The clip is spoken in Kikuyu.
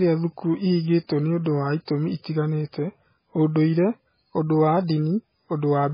ĩrĩa thukuru ihingĩtwo nĩ ũndũ wa itumi itiganĩte (ũndũire, ũndũ wa ndini, ũndu